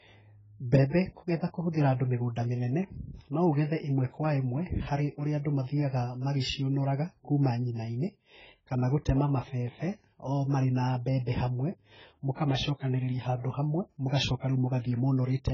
Mbembe kũgetha kũhũthĩra andũ mĩgũnda mĩnene, noũgethe ĩmwe kwa ĩmwe harĩ ũrĩa andũ mathiaga magĩciũnũraga kuma nyina-inĩ kana gũtema mabebe o marĩ na mbembe hamwe, mũkamacokanĩrĩria handũ hamwe mũgacoka rĩu mũgathiĩ mũnũrĩte